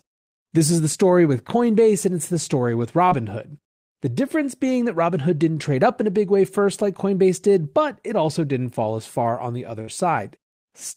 This is the story with Coinbase, and it's the story with Robinhood. The difference being that Robinhood didn't trade up in a big way first like Coinbase did, but it also didn't fall as far on the other side.